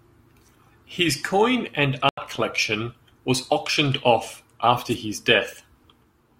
His coin and collection was auctioned off after his death.